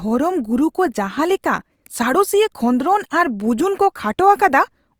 ᱫᱷᱚᱨᱚᱢ ᱜᱩᱨᱩ ᱠᱚ ᱡᱟᱦᱟᱸ ᱞᱮᱠᱟ ᱥᱟᱬᱮᱥᱤᱭᱟ ᱠᱷᱚᱸᱫᱽᱨᱚᱱ ᱟᱨ ᱵᱩᱡᱩᱱ ᱠᱚ ᱠᱷᱟᱴᱚ ᱟᱠᱟᱫᱟ